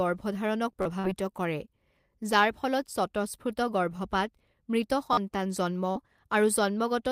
গৰ্ভধাৰণক প্ৰভাৱিত কৰে যাৰ ফলত স্বতঃস্ফূৰ্ত গৰ্ভপাত, মৃত সন্তান জন্ম আৰু জন্মগত